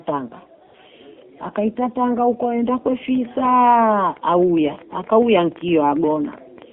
tanga akaita tanga huko kwenda kwifisa auya, akauya nkio agona,